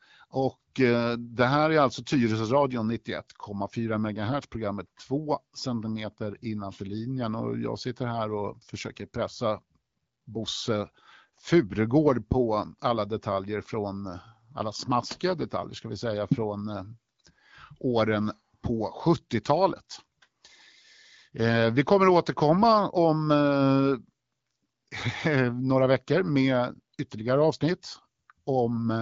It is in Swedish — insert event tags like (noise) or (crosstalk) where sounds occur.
Och eh, det här är alltså Tyresöradion 91,4 MHz, programmet 2 cm innanför linjen. Och jag sitter här och försöker pressa Bosse Furugård på alla detaljer från, eh, alla smaskiga detaljer ska vi säga, från åren på 70-talet. vi kommer att återkomma om (laughs) några veckor med ytterligare avsnitt om